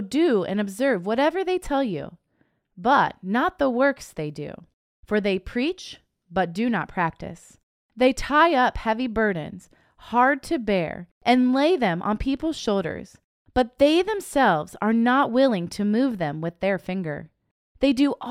do and observe whatever they tell you, but not the works they do. For they preach, but do not practice. They tie up heavy burdens, hard to bear, and lay them on people's shoulders but they themselves are not willing to move them with their finger. They do